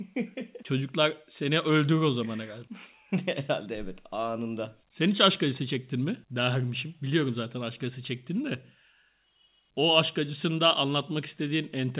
Çocuklar seni öldürür o zaman herhalde. herhalde evet anında. Sen hiç aşk acısı çektin mi? Dermişim. Biliyorum zaten aşk acısı çektin de. O aşk acısında anlatmak istediğin